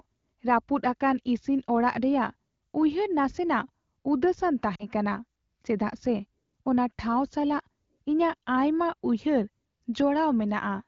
ᱨᱟᱹᱯᱩᱫ ᱟᱠᱟᱱ ᱤᱥᱤᱱ ᱚᱲᱟᱜ ᱨᱮᱭᱟᱜ ᱩᱭᱦᱟᱹᱨ ᱱᱟᱥᱮᱱᱟᱜ ᱩᱫᱟᱹᱥ ᱟᱱ ᱛᱟᱦᱮᱸᱠᱟᱱᱟ, ᱪᱮᱫᱟᱜ ᱥᱮ ᱚᱱᱟ ᱴᱷᱟᱶ ᱥᱟᱞᱟᱜ ᱤᱧᱟᱹᱜ ᱟᱭᱢᱟ ᱩᱭᱦᱟᱹᱨ ᱡᱚᱲᱟᱣ ᱢᱮᱱᱟᱜᱼᱟ ᱾